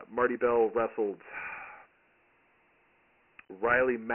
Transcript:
Marti Belle wrestled Riley